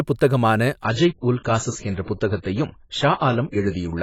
புத்தகமான அஜைப் உல் காசஸ் என்ற புத்தகத்தையும் ஷா ஆலம் எழுதியுள்ளார்.